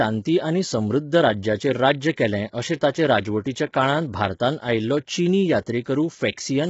शांती आनी समृध्द राज्याचेर राज्य केलें अशें ताचे राजवटीच्या काळांत भारतांत आयिल्लो चीनी यात्रेकरू फॅक्सियन